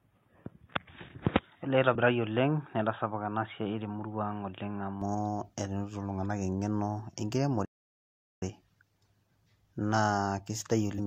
olee itobirari oleng etasapuka enasiai temuraa ang' amu enotito iltunganak eng'eno enkiremore, naa kisidai oleng